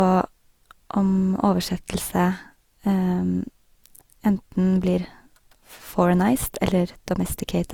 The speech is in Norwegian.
på om oversettelse enten blir f foreignized eller domesticated.